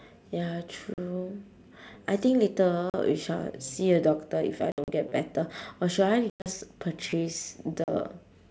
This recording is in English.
ya true I think later we shall see a doctor if I don't get better or should I just purchase the